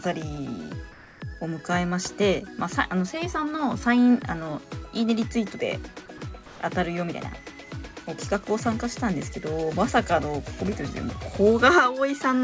サリーを迎えまして、まあ、さあの、生産のサイン、あの、いいねリツイートで当たるよみたいな企画を参加したんですけど、まさかの、ここ見てるんですけど、古賀葵さん